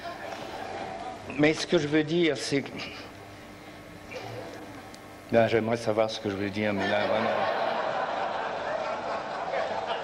Mais ce que je veux dire, c'est. Là, ben, j'aimerais savoir ce que je veux dire, mais là, vraiment.